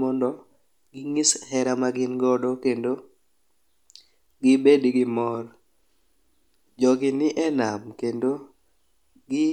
mondo ging'is hera magin godo kendo gibed gi mor. Jogi ni e nam kendo gi